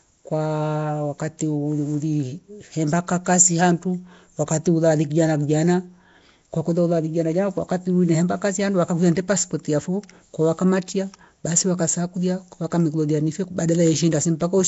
kwa wakati uuu- uungulile henda kaaka sia hantu wakati ula lig jana mjana kwakulola lij jana kwakatu hemba kazi handu aka hunduemba spotiafo kuuoa kamatia basi wakasakulia waka mglolia nife badala yeshinda simpaka wo